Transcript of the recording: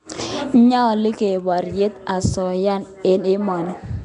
Nyalu keporye asoya eng' emoni